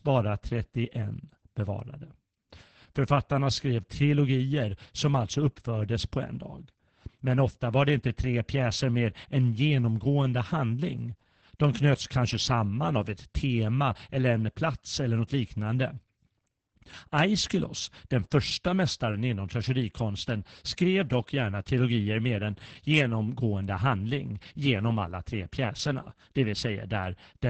bara 31 bevarade. Författarna skrev trilogier som alltså uppfördes på en dag. Men ofta var det inte tre pjäser med en genomgående handling. De knöts kanske samman av ett tema eller en plats eller något liknande. Aeschylus, den första mästaren inom tragedikonsten, skrev dock gärna trilogier med en genomgående handling genom alla tre pjäserna, det vill säga där